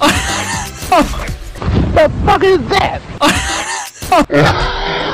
the fuck is that? God, oh,